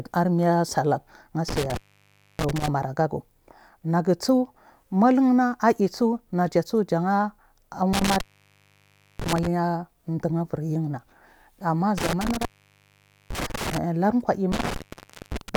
armiya salna asci wamarigagu nagu su mulumna aisu najasu jan awamari muliya duu uburyina ammaza nayalur kuyima